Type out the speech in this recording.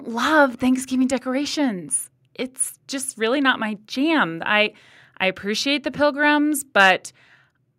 love Thanksgiving decorations. It's just really not my jam. I I appreciate the pilgrims, but